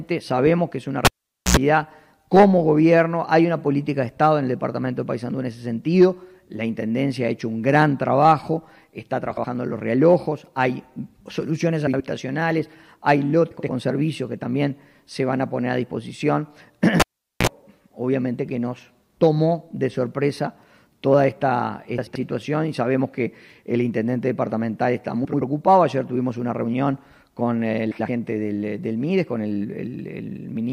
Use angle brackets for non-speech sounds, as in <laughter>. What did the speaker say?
sabemos que es una responsabilidad como gobierno, hay una política de Estado en el Departamento de Paysandú en ese sentido, la Intendencia ha hecho un gran trabajo, está trabajando en los realojos, hay soluciones habitacionales, hay lotes con servicios que también se van a poner a disposición, <clears throat> pero obviamente que nos tomó de sorpresa toda esta, esta situación y sabemos que el intendente departamental está muy preocupado. Ayer tuvimos una reunión con eh, la gente del, eh, del, MIDES, con el,